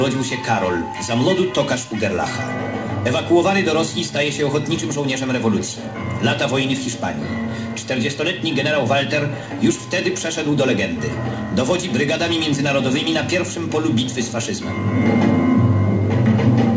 urodził się Karol, za młodu tokarz Ugerlacha. Ewakuowany do Rosji staje się ochotniczym żołnierzem rewolucji. Lata wojny w Hiszpanii. 40-letni generał Walter już wtedy przeszedł do legendy. Dowodzi brygadami międzynarodowymi na pierwszym polu bitwy z faszyzmem.